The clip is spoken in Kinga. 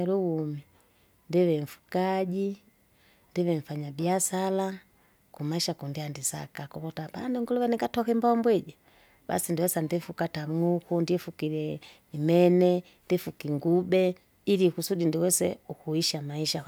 uvumi. ndivi mfugaji, ndive mfanya biasara, kumaisha kundyandisaka, kuvuta apane nguruve ningatoka imbombo iji, basi ndiosa ndifuka ata mng'uku ndifukire imene, ndifuki ingube, ili kusudi ndiiwese, ukuishi amaisha